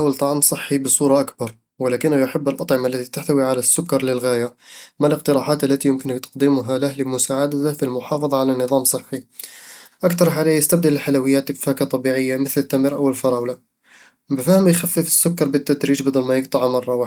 طعام صحي بصورة أكبر، ولكنه يحب الأطعمة التي تحتوي على السكر للغاية. ما الاقتراحات التي يمكنك تقديمها له لمساعدته في المحافظة على نظام صحي؟ اقترح عليه يستبدل الحلويات بفاكهة طبيعية مثل التمر أو الفراولة بفهمه يخفف السكر بالتدريج بدل ما يقطعه مرة